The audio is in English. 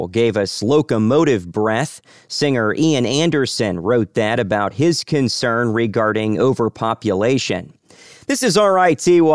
gave us Locomotive Breath. Singer Ian Anderson wrote that about his concern regarding overpopulation. This is RITY.